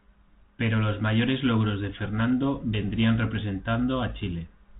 Pero los mayores logros de Fernando vendrían representando a Chile.